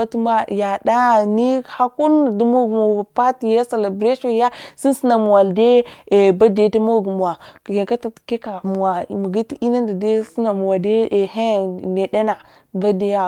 gurfena hadinunda ɗamagulwa party ye, celebration sunsunamow detumog mowa magitinunɗa dai ehe’ neddana dedaya